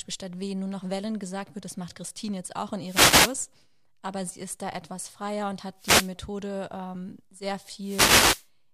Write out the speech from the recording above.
statt Wehen nur noch Wellen gesagt wird. Das macht Christine jetzt auch in ihrem Kurs. Aber sie ist da etwas freier und hat diese Methode ähm, sehr viel